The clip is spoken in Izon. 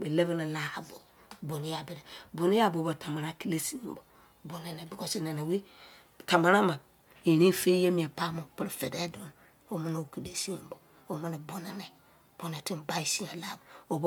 eleven kẹla kpọ bọnu ya bọ ya bọ dẹ bọnu ya bọ dẹ bonu ya bọ mẹnẹ tamara kile sin bọ bọnu nẹ tamara ma eriri fẹyẹ miẹn pai mọ prẹfẹ dẹ dọnẹ o mẹnẹ kile sin kpo emene bọnu nẹ bọnu timi bai sin yan la sin kpo ọ bọ